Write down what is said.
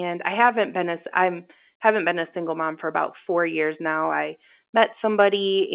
and I haven't been as I'm haven't been a single mom for about 4 years now. I met somebody